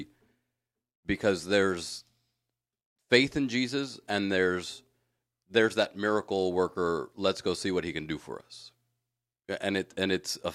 because there's faith in Jesus and there's there's that miracle worker, let's go see what he can do for us. And it and it's a